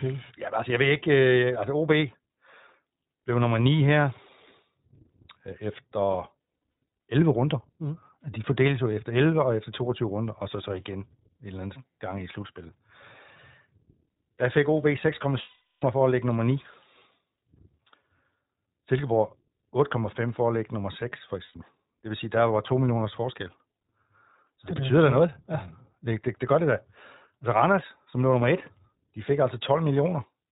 Ja, altså, jeg ved ikke. Øh, altså, OB blev nummer 9 her øh, efter 11 runder. Mm. De fordeles jo efter 11 og efter 22 runder, og så så igen en eller anden gang i slutspillet. Der fik OB 6,7 for at lægge nummer 9. Silkeborg 8,5 for at lægge nummer 6, for eksempel. Det vil sige, der var 2 millioners forskel. Så det, det betyder da noget. Ja. Det, det, det gør det da. Altså Randers, som lå nummer 1, de fik altså 12 millioner.